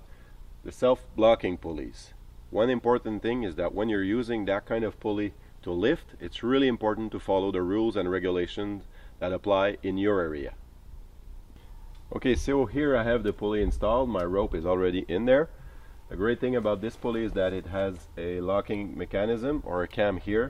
the self-blocking pulleys. One important thing is that when you're using that kind of pulley to lift, it's really important to follow the rules and regulations that apply in your area. Okay, so here I have the pulley installed. My rope is already in there. The great thing about this pulley is that it has a locking mechanism or a cam here.